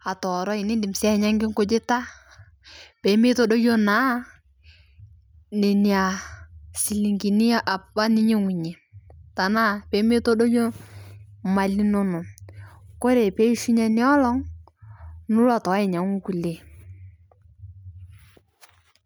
atowurai nidem sii anyankii kujitaa peemetodoyuo naa nenia silingini apaa ninyang'unyie tanaa pemeitodoyoo maliii inonoo, kore peishunye niolong niloo atoki anyanguu ngulie.